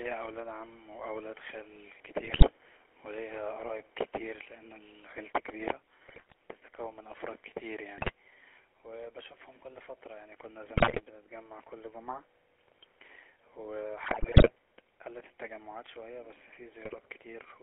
ليا اولاد عم واولاد خال كتير وليا قرايب كتير لان عيلتي كبيرة بتتكون من أفراد كتير وبشوفهم كل فترة يعني كنا زمان بنتجمع كل جمعة وحاليا قلت التجمعات شوية